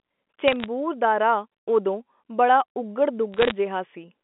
ਚੈਂਬੂਰ ਦਾ ਰਾਹ ਓਦੋਂ ਬੜਾ ਉੱਘੜ-ਦੁੱਘੜਾ ਜਿਹਾ ਸੀ.